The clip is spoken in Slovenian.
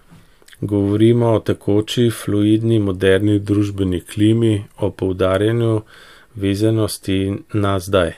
Govorimo o tekoči, fluidni moderni družbeni klimi, o poudarjanju vezanosti na zdaj.